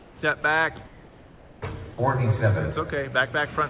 step back. 47. It's okay. Back, back, front,